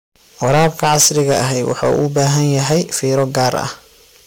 Waraabka casriga ahi wuxuu u baahan yahay fiiro gaar ah.